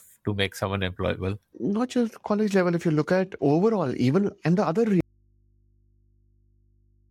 to make someone employable. Not just college level, if you look at overall, even, and the other reality